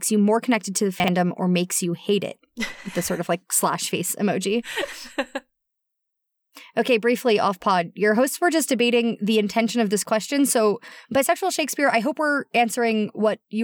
you more connected to the fandom or makes you hate it? the sort of like slash face emoji. Okay, briefly off pod. Your hosts were just debating the intention of this question. So, bisexual Shakespeare, I hope we're answering what you